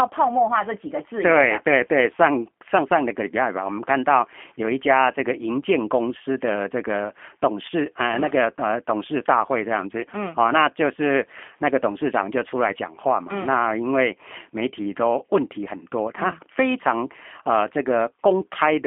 泡沫化这几个字对对对，上上上那个礼拜吧，我们看到有一家这个银建公司的这个董事啊，那个呃董事大会这样子，嗯，好，那就是那个董事长就出来讲话嘛。那因为媒体都问题很多，他非常啊这个公开的